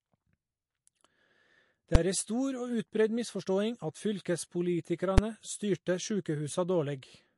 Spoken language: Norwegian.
Det er ei stor og utbreidd misforståing at fylkespolitikarane styrde sjukehusa dårleg.